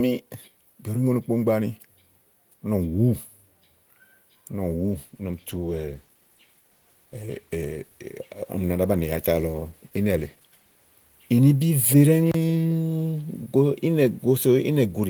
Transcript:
bìà bù ɖòo nyo ìnùkpomi gbàa àni úni ɔmi wù úwù úni ɔmi wù úwù, úni ɔmi tu wèè úni ɔmi wa ɖàá banìi àyita lɔ ínɛ̀ lèe ìnibí ve ɖɛ́ŋúúú go ínɛ, goso ínɛ̀gùuɖì